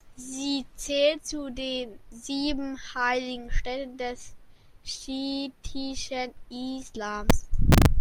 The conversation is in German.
Sie zählt zu den sieben heiligen Städten des schiitischen Islams.